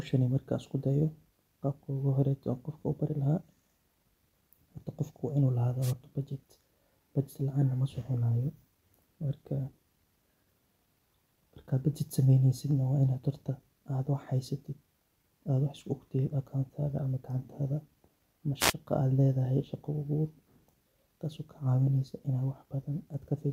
Hooshan marki isku daaoh Qabka Qoofka u bari lahaya marku Qoofka cuunoh, fican masoconayo marka budget sameeyneysoh waxhaysatid meel AA shaqa AA leedahay oo wax bathan